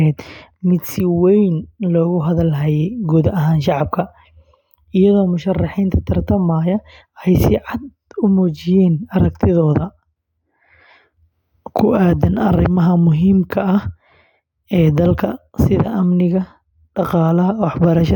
ahayd mid si weyn loogu hadal hayay guud ahaan shacabka, iyadoo musharrixiinta tartamaya ay si cad u muujinayeen aragtidooda ku aaddan arrimaha muhiimka ah ee dalka sida amniga, dhaqaalaha, waxbarashada,